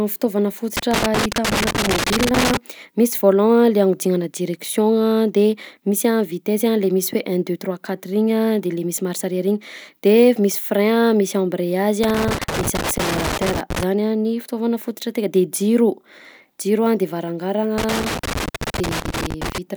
fototra hita amina tomobila a misy volant a le anodinana direction -gna a, de misy vitesse a le misy hoe un ,deux, trois, quatre iny a de le misy marche arriere iny de misy frein a, misy embreillage a, misy accelerateur zany a ny fitaovana fototra tena de jiro jiro a de varagarana a de vitre